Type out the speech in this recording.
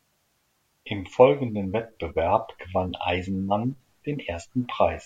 Im folgenden Wettbewerb gewann Eisenman den ersten Preis.